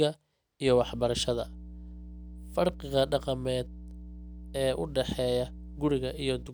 iyo waxbarashada, farqiga dhaqameed ee u dhexeeya guriga iyo